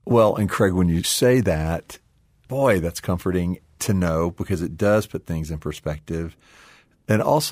Well, and Craig, when you say that, boy, that's comforting to know because it does put things in perspective. And